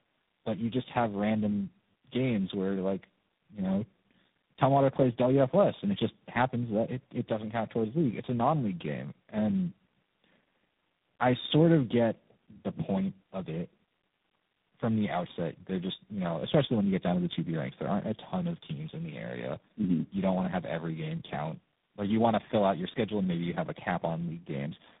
but you just have random games where like, you know, Tumwater plays WF West, and it just happens that it, it doesn't count towards league. It's a non league game. And I sort of get the point of it from the outset. They're just, you know, especially when you get down to the 2B ranks, there aren't a ton of teams in the area. Mm-hmm. You don't want to have every game count. Like you want to fill out your schedule and maybe you have a cap on league games.